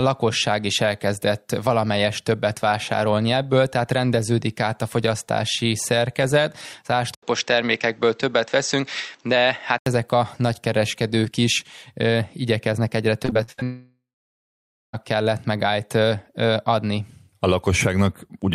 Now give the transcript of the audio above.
lakosság is elkezdett valamelyes többet vásárolni ebből, tehát rendeződik át a fogyasztás fogyasztási szerkezet, az ástopos termékekből többet veszünk, de hát ezek a nagykereskedők is ö, igyekeznek egyre többet venni. kellett megállt ö, ö, adni. A lakosságnak